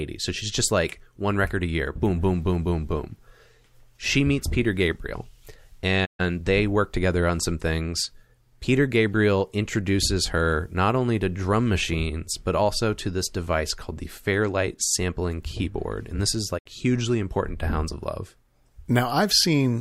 So she's just like one record a year. Boom, boom, boom, boom, boom. She meets Peter Gabriel, and they work together on some things. Peter Gabriel introduces her not only to drum machines, but also to this device called the Fairlight Sampling Keyboard. And this is like hugely important to Hounds of Love. Now, I've seen